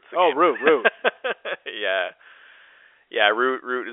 The oh, game. root root. yeah, yeah. Root root is